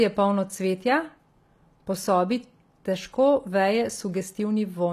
je polno cvetja, po sobi težko veje sugestivni